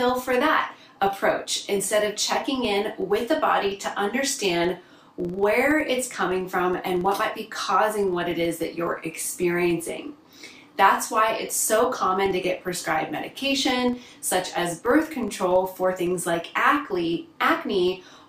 pill for that approach instead of checking in with the body to understand where it's coming from and what might be causing what it is that you're experiencing. That's why it's so common to get prescribed medication, such as birth control, for things like acne, acne,